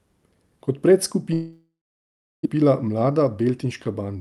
Kot predskupina nastopila Mlada Beltinška Banda.